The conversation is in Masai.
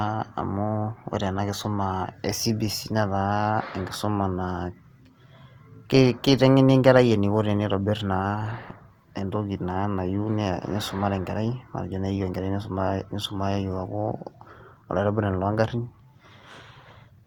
naa amu ore ena kisuma ee cbc netaa enkisuma naa keiteng'eni enkerai eneiko teneitobir entoki naa nayieu nisumare enkerai. matejo teneyieu enkerai nisumare aaku olaitobirani loogarin,